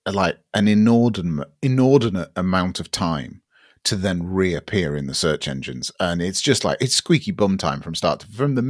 uh, like an inordinate, inordinate amount of time to then reappear in the search engines and it's just like it's squeaky bum time from start to from the